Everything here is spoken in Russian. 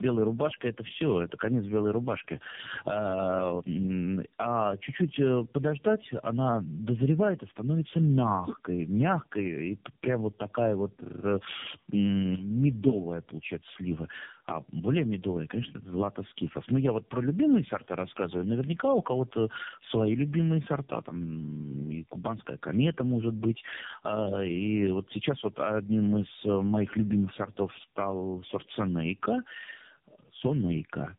белой рубашке, это все, это конец белой рубашки. А, а чуть-чуть э, подождать, она дозревает и становится мягкой, мягкой, и прям вот такая вот э, медовая получается слива. А более медовая, конечно, это злато скифов. Но я вот про любимые сорта рассказываю. Наверняка у кого-то свои любимые сорта, там и кубанская комета, может быть, а, и вот сейчас вот одним из э, моих любимых сортов стал сорт Сонейка. Сонейка.